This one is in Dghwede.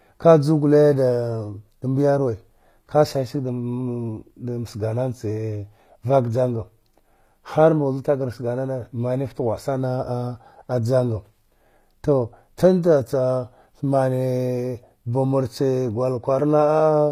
ka jug ule damb yarwe ka sai sag dam sganana che vak janga har mbaidu takar da sganana manifta ghwa’a sana ajanga tu tanɗa cha manee bamurche gwar kwar la’a